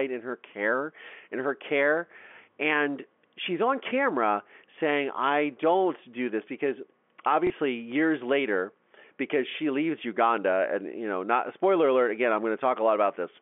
in her care in her care and she's on camera saying I don't do this because obviously years later because she leaves Uganda and you know not spoiler alert again I'm going to talk a lot about this